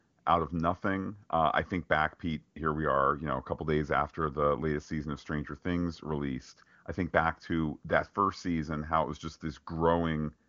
out of nothing. Uh, I think back, Pete. Here we are, you know, a couple days after the latest season of Stranger Things released. I think back to that first season, how it was just this growing,